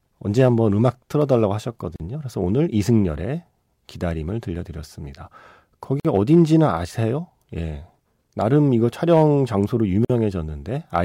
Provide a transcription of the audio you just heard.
언제 한번 음악 틀어달라고 하셨거든요. 그래서 오늘 이승열의 기다림을 들려드렸습니다. 거기 어딘지는 아세요? 예. 나름 이거 촬영 장소로 유명해졌는데